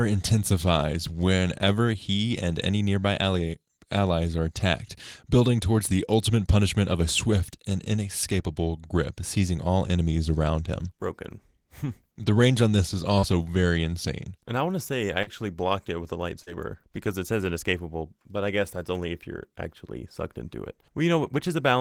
intensifies whenever he and any nearby ally, allies are attacked, building towards the ultimate punishment of a swift and inescapable grip, seizing all enemies around him. Broken. the range on this is also very insane. And I want to say I actually blocked it with a lightsaber because it says inescapable, but I guess that's only if you're actually sucked into it. Well, you know, which is a balanced